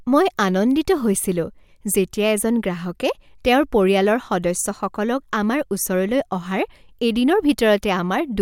মই আনন্দিত হৈছিলোঁ যেতিয়া এজন গ্ৰাহকে তেওঁৰ পৰিয়ালৰ সদস্যসকলক আমাৰ ওচৰলৈ অহাৰ এদিনৰ ভিতৰতে আমাৰ